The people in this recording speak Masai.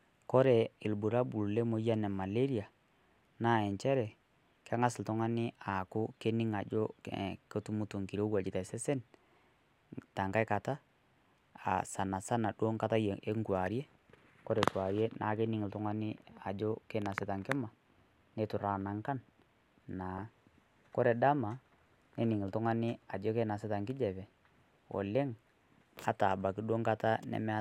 Kore ilburabol lemoyian e malaria naa inchere keng'as oltung'ani anik aaku ketumito enkirowuaj tosesen tenkai kata aa sanasana duo enkata enkarie ore enkuarie naa kening oltung'ani ajo keinasita enkima neitutaa inankan naa ore dama nening oltung'ani ajo keinasita enkijiape oleng ata abaiki duo nkata nemeetai